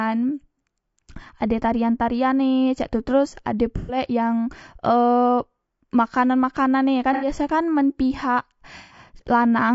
kan ade tarian tariane cak tu teros ade pulek yang e makanan makanane kan biasoe kan men pihak lanang